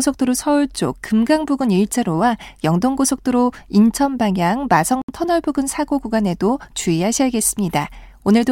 서울 쪽 금강 부근 1차로와 영동고속도로 인천 방향 마성 터널 부근 사고 구간에도 주의하셔야겠습니다. 오늘도